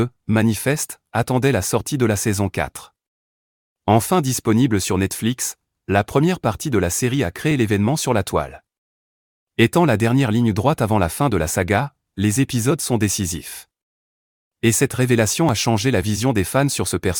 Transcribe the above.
Manifeste attendaient la sortie de la saison 4. Enfin disponible sur Netflix, la première partie de la série a créé l'événement sur la toile. Étant la dernière ligne droite avant la fin de la saga, les épisodes sont décisifs. Et cette révélation a changé la vision des fans sur ce